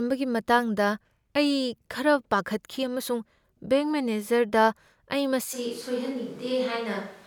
ꯁꯦꯝꯕꯒꯤ ꯃꯇꯥꯡꯗ ꯑꯩ ꯈꯔ ꯄꯥꯈꯠꯈꯤ ꯑꯃꯁꯨꯡ ꯕꯦꯡꯛ ꯃꯦꯅꯦꯖꯔꯗ ꯑꯩ ꯃꯁꯤ ꯁꯣꯏꯍꯟꯅꯤꯡꯗꯦ ꯍꯥꯏꯅ